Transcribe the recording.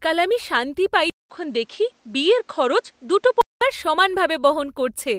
আমি শান্তি পাই যখন দেখি বিয়ের খরচা দুটো পরিবার সমানভাবে বহন করছে।